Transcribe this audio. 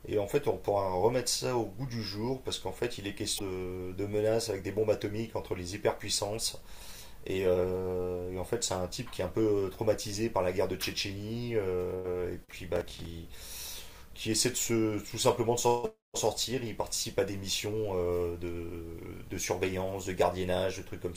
Et en fait, on pourra remettre ça au goût du jour parce qu'en fait, il est question de, de menaces avec des bombes atomiques entre les hyperpuissances. Et, euh, et en fait, c'est un type qui est un peu euh, traumatisé par la guerre de Tchétchénie euh, et puis bah, qui, qui essaie de se, tout simplement de s'en sortir. Il participe à des missions euh, de, de surveillance, de gardiennage, de trucs comme